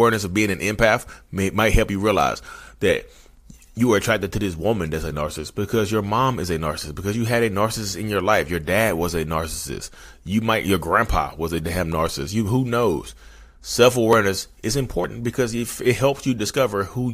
awareness of being an empath may, might help you realize that you were attracted to this woman that's a narcissist because your mom is a narcissist because you had a narcissist in your life. Your dad was a narcissist. You might your grandpa was a damn narcissist. You who knows? Self awareness is important because it helps you discover who